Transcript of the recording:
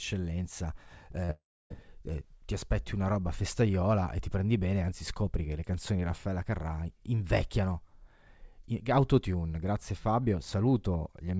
eccellenza, eh, eh, ti aspetti una roba festaiola e ti prendi bene, anzi scopri che le canzoni di Raffaella Carrà invecchiano. Autotune, grazie Fabio, saluto gli